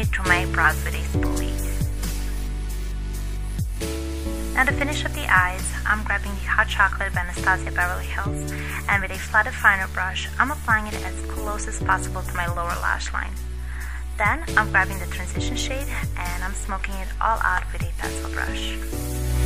it through my brows with a spoolie. Now to finish up the eyes, I'm grabbing the hot chocolate by Anastasia Beverly Hills and with a flat finer brush, I'm applying it as close as possible to my lower lash line. Then I'm grabbing the transition shade and I'm smoking it all out with a pencil brush.